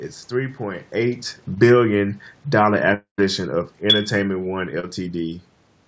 its $3.8 billion acquisition of Entertainment One Ltd.